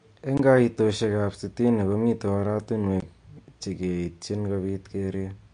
Eng kaitoshek ab sitini komitei oratunwek chekeityin kobit keret.